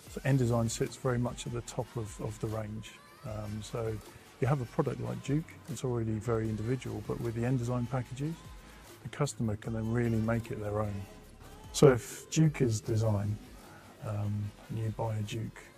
So N-Design sits very much at the top of, of the range. Um, so you have a product like Juke, it's already very individual, but with the N-Design packages, the customer can then really make it their own. So if Juke is design, um, and you buy a Juke